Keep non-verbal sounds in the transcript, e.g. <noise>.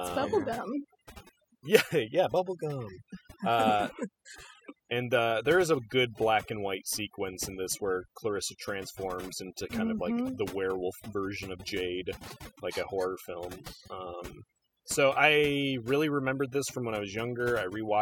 um, bubblegum yeah <laughs> yeah bubblegum uh, and uh, there is a good black and white sequence in this where clarissa transforms into kind mm-hmm. of like mm-hmm. the werewolf version of jade like a horror film um, so I really remembered this from when I was younger. I rewatched